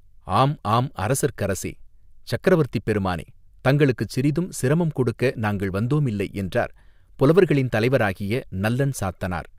ஆம் ஆம் அரசர்க்கரசே சக்கரவர்த்திப் பெருமானே தங்களுக்குச் சிறிதும் சிரமம் கொடுக்க நாங்கள் வந்தோமில்லை என்றார் புலவர்களின் தலைவராகிய நல்லன் சாத்தனார்.